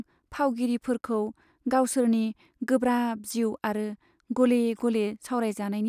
फावगिरिफोरखौ गावसोरनि गोब्राब जिउ आरो गले गले सावरायजानायनि